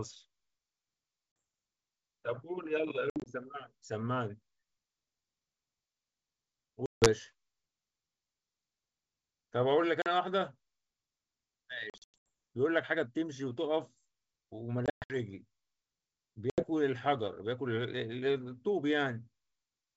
طب قول يلا قول لي سمعني سمعني قول باشا طب اقول لك انا واحده ماشي بيقول لك حاجه بتمشي وتقف وملهاش رجل بياكل الحجر بياكل ال- ال- ال- الطوب يعني